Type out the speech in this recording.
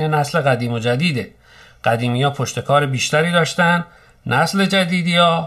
نسل قدیم و جدیده قدیمی ها پشتکار بیشتری داشتن نسل جدیدی ها